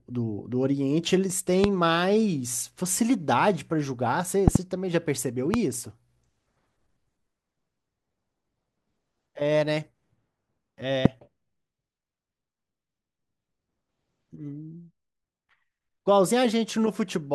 do, do Oriente, eles têm mais facilidade para julgar. Você você também já percebeu isso? É, né? É. Hum. Igualzinho a gente no futebol,